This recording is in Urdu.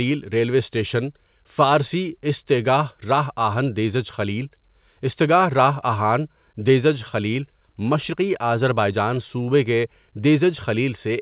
خلیل ریلوے اسٹیشن فارسی ایستگاه راه آهن دیزج خلیل، استگاہ راہ اہان دیزج خلیل مشرقی آذربائیجان صوبے کے دیزج خلیل سے